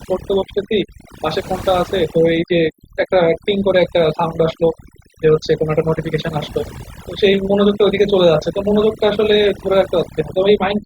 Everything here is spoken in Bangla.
পড়তে বসতেছি পাশে ফোনটা আছে তো এই যে একটা টিং করে একটা সাউন্ড আসলো যে হচ্ছে কোনো একটা নোটিফিকেশন আসলো তো সেই মনোযোগটা ওইদিকে চলে যাচ্ছে তো মনোযোগটা আসলে ধরে রাখতে পারছি না তো এই